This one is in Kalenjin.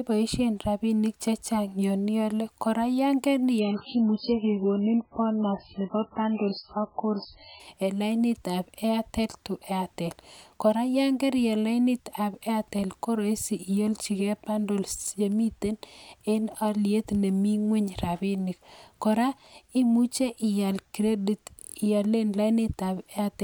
komeboishien rabinik chechangyon iole, akora yon keial kimuche kekonin bonus nebo bundles ak calls en lainat ab Airtel akoi Airtel. Kora yon serial lainitab Airtel koroisi iolchi gee bundles chemiten en oliet nemi ngwony rabinik. Kora imuche ial kredit iolchii lainitab Airtel